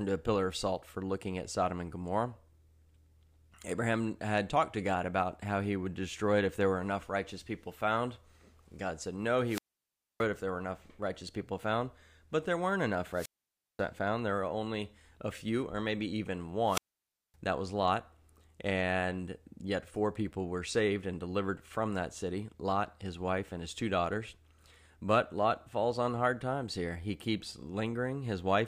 to a pillar of salt for looking at Sodom and Gomorrah Abraham had talked to God about how he would destroy it if there were enough righteous people found. God said no, it if there were enough righteous people found. But there weren't enough found. There were only a few, or maybe even one. That was Lot. And yet, four people were saved and delivered from that city Lot, his wife, and his two daughters. But Lot falls on hard times here. He keeps lingering. His wife,